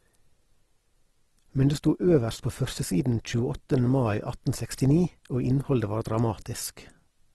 Men det sto øverst på førstesiden 28. mai 1869, og innholdet var dramatisk.